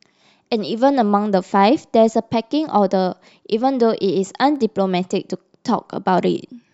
and even among the five there is a pecking order even though it is undiplomatic to talk about it